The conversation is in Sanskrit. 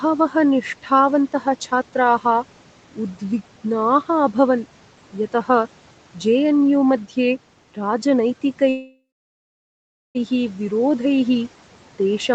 बहवः निष्ठावन्तः छात्राः उद्विग्नाः अभवन् यतः जे.एन्.यू. मध्ये राजनैतिकैः विरोधैः तेषां